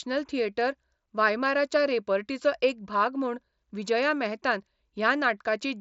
theatre, व्हायमाराच्या रेपर्टरीचो एक भाग म्हूण विजया मेहतान ह्या नाटकाची